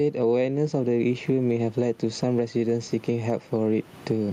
awareness of the issue may have led to some residents seeking help for it too